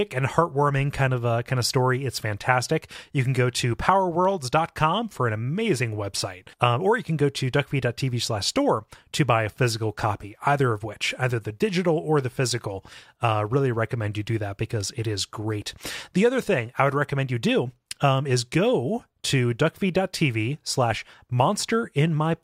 and heartwarming kind of uh, kind of story. It's fantastic. You can go to powerworlds.com for an amazing website, um, or you can go to duckfeed.tv/store to buy a physical copy. Either of which, either the digital or the physical, uh, really recommend you do that because it is great. The other thing I would recommend you do um, is go to duckfeed.tv slash monster in my